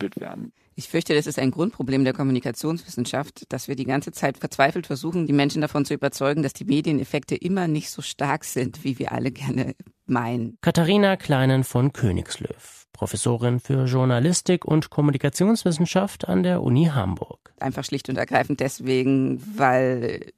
werden. Ich fürchte, das ist ein Grundproblem der Kommunikationswissenschaft, dass wir die ganze Zeit verzweifelt versuchen, die Menschen davon zu überzeugen, dass die Medieneffekte immer nicht so stark sind, wie wir alle gerne meinen. Katharina Kleinen von Königslöw, Professorin für Journalistik und Kommunikationswissenschaft an der Uni Hamburg. Einfach schlicht und ergreifend deswegen, weil